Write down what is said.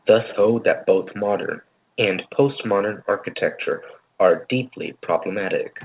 thus hold that both modern and post-modern architecture are "deeply problematic".